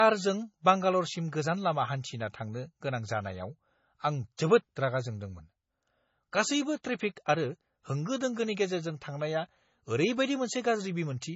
कारजों बांगाल'रसिम गोजान लामा हान्थिना थांनो गोनां जानायाव आं जोबोद रागा जोंदोंमोन! गासैबो ट्रेफिक आरो होंगो-दोंगोनि गेजेरजों थांनाया ओरैबादि मोनसे गाज्रि बिमोन्थि!